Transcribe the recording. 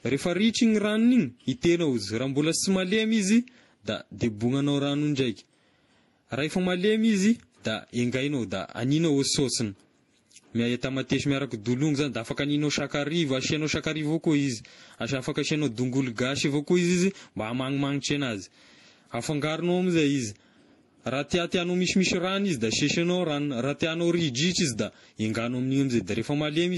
rehefa ritra igny ragnony igny hitegnao izy, raha mbola sy malemy izy da debognanao ragno indraiky, raha efa malemy izy da haingaignao da hangiagnao sôsiny mia- tamatesy miaraly dolongo zagny da afaky haninao sakarivo, asiagnao sakarivo avao koa izy, asia afaka asiagnao dongolo gasy avao koa izy mba hamagnimanitra anazy, afangarognao amizay izy, raha tiatiagnao misimisy ragno izy da asisiagnao ragnony, raha tiagnao ridritra izy da haingagnao amign'io amizay da rehefa malemy